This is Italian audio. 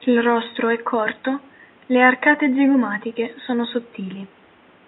Il rostro è corto, le arcate zigomatiche sono sottili.